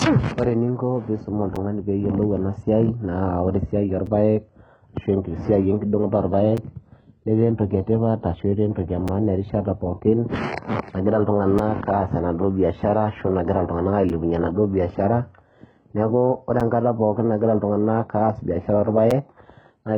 Wore eninko pii isum oltungani peeyolu enasiai, naa wore esiai orpayiek ashu esiai enkidongoto orpayiek netaa entoki etipat ashu etaa entoki emaana erishata pookin nagira iltunganak aas enaduo biashara ashu nigira iltunganak ailepunye enaduo biashara, niaku wore enkata pookin nagira iltunganak aas biashara orpayiek naa